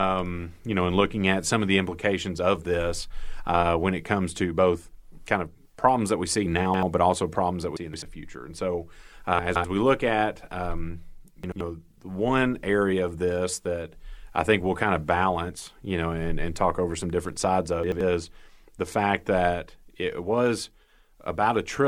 um, you know, in looking at some of the implications of this uh, when it comes to both kind of problems that we see now, but also problems that we see in the future. And so, uh, as we look at, um, you know, one area of this that I think we'll kind of balance, you know, and, and talk over some different sides of is the fact that it was about a trillion